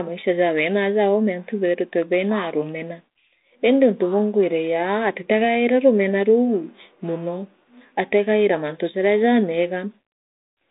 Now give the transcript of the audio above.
maisha jawe naaja oome antu ibethiritwe bena rumena indi untu buungwiragia atitegaira rumena ruu muno ategaaira mantu jaria jameega